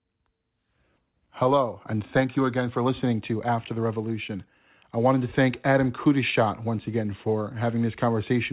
Hello, and thank you again for listening to After the Revolution. I wanted to thank Adam Qutaishat once again for having this conversation